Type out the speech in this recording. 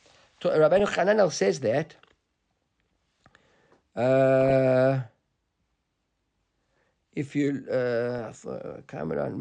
Rabbi Chananel says that. Uh, if you uh, uh Cameron